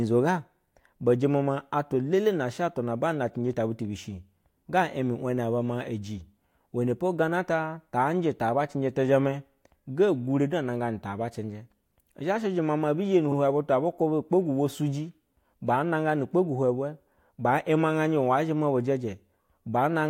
tiunyizo ga, bu jemɛ maa atwa elete na shɛ atwa na banɛ na cenjɛ ta butu bi shi ga imɛ iwenɛ aba eji. Iwenɛ po gana ata taa njɛ ta ba cenjɛ tɛ thɛmɛ, ge gwure da anagyanɛ auta ba cɛnjɛ i zho shɛ zhema maa ebizhe ni ihwɛ butu abu ukpogu ubwa suji baa mayganɛ ukpagu uhwe bwɛ, baa najganɛ uhumganu